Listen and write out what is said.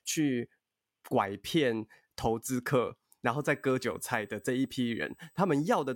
去拐骗投资客。然后再割韭菜的这一批人，他们要的